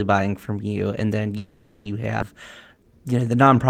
buying from you, and then you have you know the